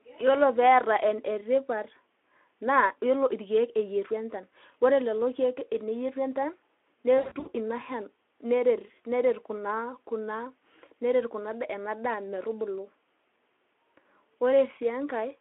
Yiolo pee eeta etipat naa yiolo irkeek eyietu enchan, ore lelo keek teneyietu enchan nelotu ina shan neret kuna ena daa metubulu. Ore sii enkae,